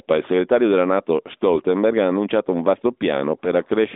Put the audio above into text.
Il segretario della Nato Stoltenberg ha annunciato un vasto piano per accrescere